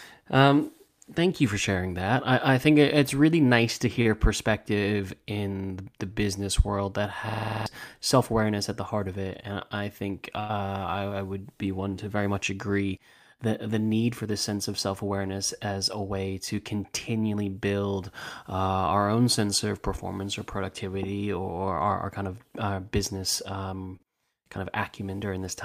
Um, thank you for sharing that. I, I think it's really nice to hear perspective in the business world that has self awareness at the heart of it. And I think uh, I, I would be one to very much agree the the need for this sense of self awareness as a way to continually build uh, our own sense of performance or productivity or our, our kind of uh, business um, kind of acumen during this